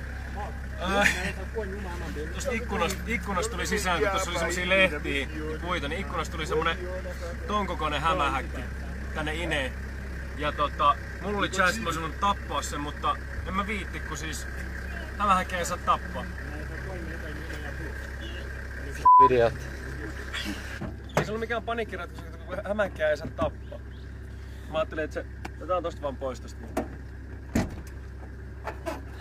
Tuosta ikkunasta, ikkunasta tuli sisään, kun tuossa oli semmoisia lehtiä ja puita, niin ikkunasta tuli semmonen ton kokoinen hämähäkki tänne ineen. Ja tota, mulla oli chance, että mä olisin tappaa sen, mutta en mä viitti, kun siis hämähäkkiä ei saa tappaa. Videot. Ei se ollut mikään panikkiratkaisu, kun hämähäkkiä ei saa tappaa. Mä ajattelin, että se otetaan tosta vaan pois tosta.